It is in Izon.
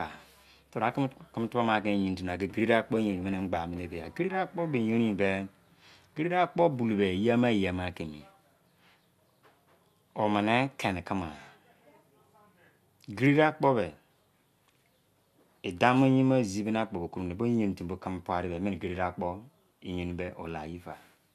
Tibra ki kimi tubọu mị aki yerin timi na ki gerede akpo yerin minẹ gba mo de bia gerede akpo be yerin yi be gerede akpo bulou be eye ama eye ama ki emi omini kẹni kimi ghan an geredẹ akpo be, e dau mọ e yin mọ e zi mini akpo bo koromọ dọ bẹ e bo yerin timi bo kimi pua de bia emini gerede akpo yaerin be o la yi fa